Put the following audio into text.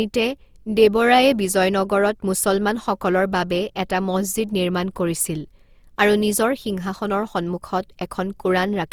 দেৱ ৰায়ে বিজয়নগৰত মুছলমানসকলৰ বাবে এটা মছজিদ নিৰ্মাণ কৰিছিল আৰু নিজৰ সিংহাসনৰ সন্মুখত এখন কোৰাণ